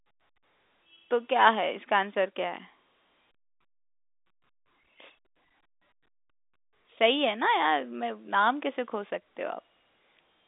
तो क्या है इसका आंसर क्या है सही है ना यार मैं नाम कैसे खो सकते हो आप